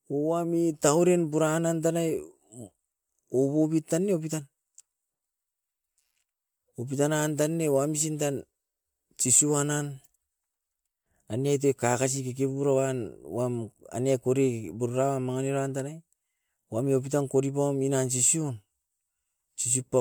o wami tauren puranan tanai ouopit tan ne opitan, opita nan tan ne wamsin tan sisuan nan ainete kakasi kekepuro wan, wam aniakuri burra manginip eran danai wami opitan koripaum minan siusun, susiu paup